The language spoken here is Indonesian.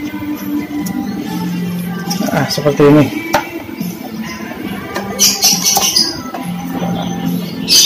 nah seperti ini